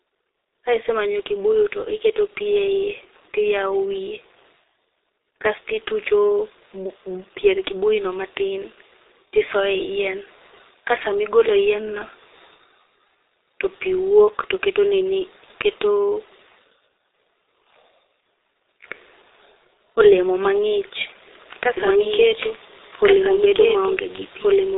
ka isemanyo kibuyu to iketo pi eiye, tiyawo wiye kasto itucho pier kibuyu no matin. Tisoyo ei yien. Ka sama igolo yien no, to pi wuok to keto nini keto olemo mang'ich. Kasama iketo, olemo bedo maonge gi pi